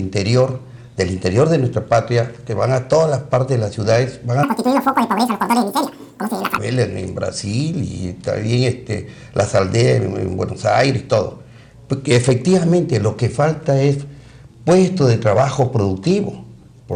interior, del interior de nuestra patria, que van a todas las partes de las ciudades, van a constituir los focos de pobreza, los cordones de miseria, como si en las favelas en Brasil y también este, las aldeas en, Buenos Aires, todo. Porque efectivamente lo que falta es puestos de trabajo productivo,